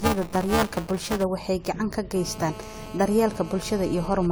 Daryeelka Bulshada waxay gacan ka geystaan ??daryeelka bulshada iyo